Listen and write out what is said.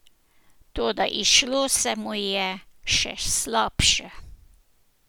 Toda izšlo se mu je še slabše.